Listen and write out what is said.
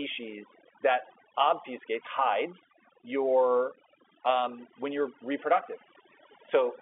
species that obfuscates, hides your, um, when you're reproductive. So